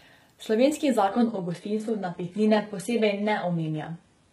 Slovenski zakon o gostinstvu napitnine posebej ne omenja.